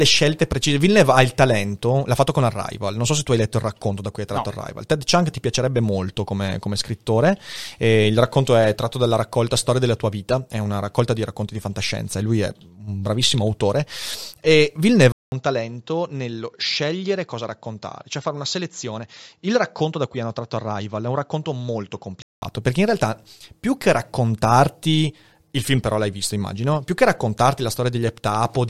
scelte precise Villeneuve ha il talento l'ha fatto con Arrival non so se tu hai letto il racconto da cui è tratto no. Arrival Ted Chung ti piacerebbe molto come, come scrittore e eh, il racconto è tratto dalla raccolta Storia della tua vita è una raccolta di racconti di fantascienza e lui è un bravissimo autore e Villeneuve ha un talento nello scegliere cosa raccontare cioè fare una selezione. Il racconto da cui hanno tratto Arrival è un racconto molto complicato, perché in realtà più che raccontarti... Il film però l'hai visto, immagino. Più che raccontarti la storia degli eptapodi